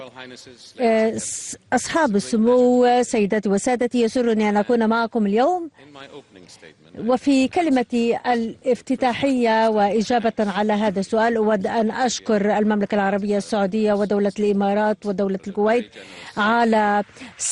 Uh, أصحاب السمو سيداتي وسادتي يسرني أن أكون معكم اليوم وفي كلمتي الافتتاحية وإجابة على هذا السؤال أود أن أشكر المملكة العربية السعودية ودولة الإمارات ودولة الكويت على